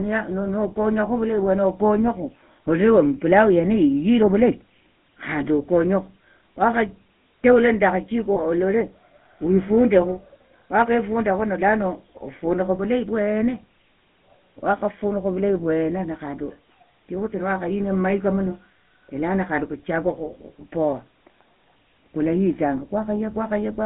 niya nokonyakho ovulayi vwene okonyekho olole mbu pilau yeneyi yihire ovulayi khandi okonyekhu wakhatahula nende akhachiko olole wifundekhu wakhefundakho nelano ofunikha ovulayi vwene wakhafunikha ovulayi vwene nekhandi tsikhwi wakhahinia mumahika muno ne lano khandi khuchaka okhu okhupo kulayitsanga kwakhaya kwakhaya